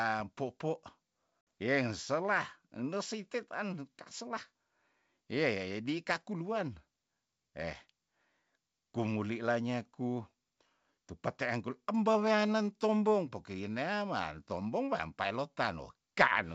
popo yeng sela eneseitet an kaselah yeey edikaku luan eh kumulila nyaku tupetean kule embe weanen tombong poki inea mar tombong weam pailotan oh kanong